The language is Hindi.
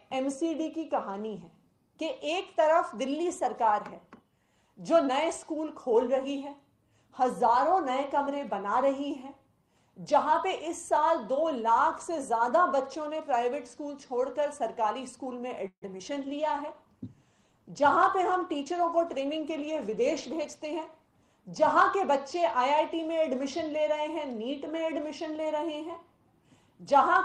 एमसीडी की कहानी है कि एक तरफ दिल्ली सरकार है जो नए स्कूल खोल रही है हज़ारों नए कमरे बना रही है जहाँ पे इस साल दो लाख से ज़्यादा बच्चों ने प्राइवेट स्कूल छोड़कर सरकारी स्कूल में एडमिशन लिया है जहाँ पे हम टीचरों को ट्रेनिंग के लिए विदेश भेजते हैं जहाँ के बच्चे आईआईटी में एडमिशन ले रहे हैं नीट में एडमिशन ले रहे हैं जहां